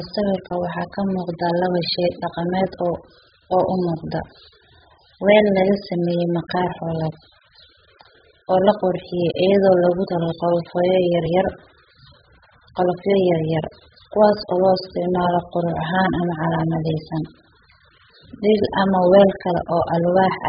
sawirka waxaa ka muuqda laba shey dhaqameed oo u muuqda: Weel laga sameeyo maqaar xulad, oo la qurxiyay iyo lagu talo qolo fayo yaryar qolo fayo yaryar. Kuwaas oo loo isticmaalo qurux ahaan ama calaamadeysan. Dhiig ama weel kale oo alwaax